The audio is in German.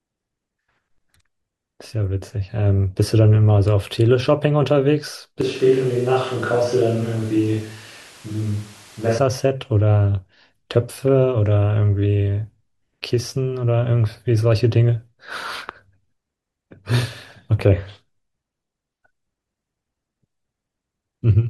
Ist ja witzig. Ähm, bist du dann immer so auf Teleshopping unterwegs bis spät in die Nacht und kaufst dir dann irgendwie ein Messerset oder Töpfe oder irgendwie Kissen oder irgendwie solche Dinge? Okay. Mhm.